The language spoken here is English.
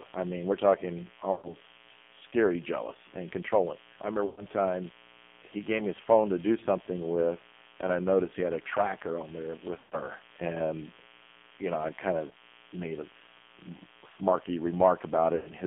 I mean, we're talking almost scary jealous and controlling. I remember time he gave me his phone to do something with, and I noticed he had a tracker on there with her. And, you know, I kind of made a smarky remark about it, and his